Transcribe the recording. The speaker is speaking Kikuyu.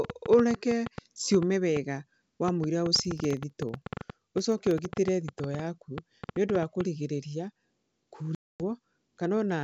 ũreke ciũme wega wamũira ũcige thitoo. Ũcoke ũgitĩre thitoo yaku, nĩ ũndũ wa kũrigĩrĩria kuurĩrwo, kana ona